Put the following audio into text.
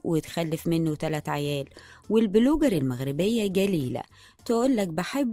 وتخلف منه ثلاث عيال والبلوجر المغربية جليلة تقولك بحبه